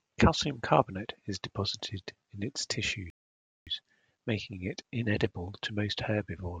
Calcium carbonate is deposited in its tissues, making it inedible to most herbivores.